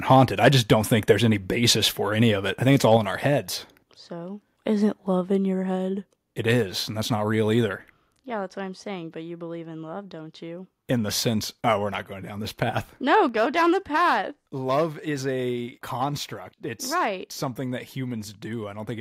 haunted i just don't think there's any basis for any of it i think it's all in our heads so isn't love in your head it is and that's not real either yeah, that's what I'm saying. But you believe in love, don't you? in the sense, oh, we're not going down this path. No, go down the path. Love is a construct. It's right. something that humans do. I don't think